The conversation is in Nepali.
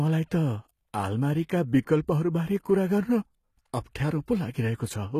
मलाई त आलमारीका विकल्पहरू बारे कुरा गर्न अफ्ठ्यारो पो लागिरहेको छ हौ।